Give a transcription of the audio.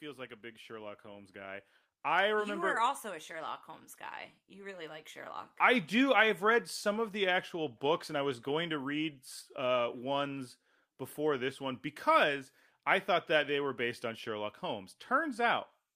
feels like a big Sherlock Holmes guy. I remember. You were also a Sherlock Holmes guy. You really like Sherlock. I do. I have read some of the actual books, and I was going to read uh, ones before this one because I thought that they were based on Sherlock Holmes. Turns out